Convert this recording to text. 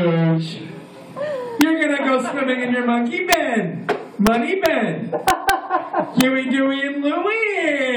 Scrooge. You're gonna go swimming in your monkey bed. Money bed. Huey, Dewey, and Louie.